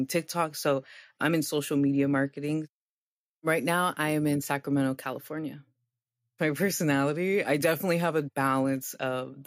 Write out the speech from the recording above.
TikTok. So I'm in social media marketing. Right now, I am in Sacramento, California. My personality, I definitely have a balance of